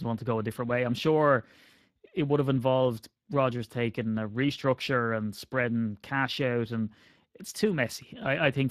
want to go a different way. I'm sure it would have involved Rodgers taking a restructure and spreading cash out and it's too messy. I, I think